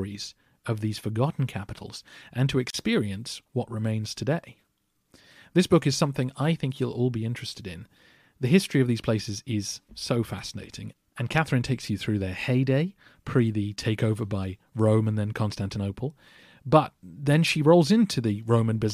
stories of these forgotten capitals and to experience what remains today. This book is something I think you'll all be interested in. The history of these places is so fascinating, and Katherine takes you through their heyday, pre the takeover by Rome and then Constantinople, but then she rolls into the Roman,